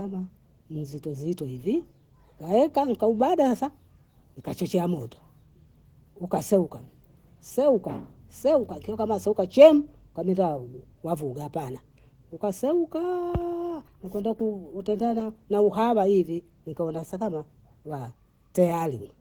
kama mzitozito hivi, auka nkaubada asa, nkachochea moto, ukaseuka seuka seuka, kiokama seuka chomu, kamitao wavuga hapana, ukaseukaa ukwendakubu utendana na uhabha hivi, nikaona sa kama laa teyari uyu,